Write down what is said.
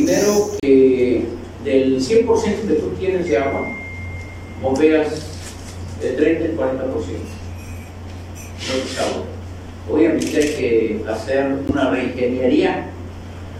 primero, que del 100% que tú tienes de agua, o el 30 y 40% agua. Obviamente hay que hacer una reingeniería